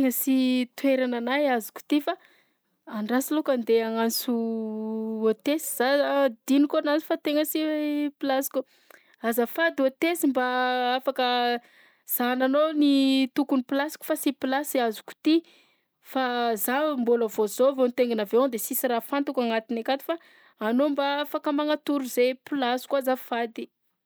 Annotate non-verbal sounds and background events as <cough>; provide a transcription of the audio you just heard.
sy toerananahy azoko ty fa andraso lokany ndeha agnanso <hesitation> hôtesse za <hesitation> adiniko anazy fa tegna sy <unintelligible> plasiko. Azafady hôtesse mba afaka zahananao ny tokony plasiko fa sy plasy azoko ty? Fa zaho mbôla vao zao vao nitaingina avion de sisy raha fantako agnatiny akato fa anao mba afaka magnatoro zay plasiko azafady.